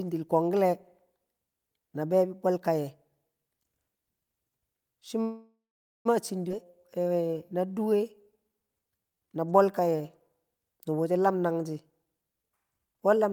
chindil kongile na bol kaye shima chindi she na duwe na bol kaye nubu she lam nangji we lam